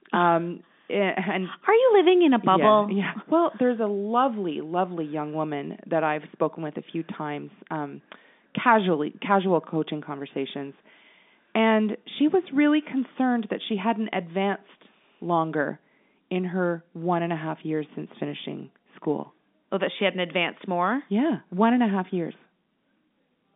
Um, eh, and are you living in a bubble? Yeah, yeah, Well, there's a lovely, lovely young woman that I've spoken with a few times, um, casually, casual coaching conversations, and she was really concerned that she hadn't advanced longer in her one and a half years since finishing school. Oh, that she hadn't advanced more? Yeah, one and a half years.